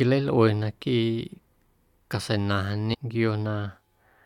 quilalꞌue naquiiꞌ caseina na nquio na